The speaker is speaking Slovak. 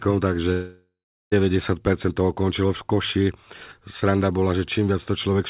takže toho končilo v koši. Sranda bola, že čím viac to človek